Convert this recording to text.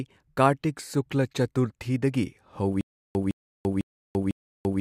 ꯀꯥꯔꯇꯤꯛ ꯁꯨꯛꯂꯥ ꯆꯇꯨꯔꯊꯤꯗꯒꯤ ꯍꯧꯏ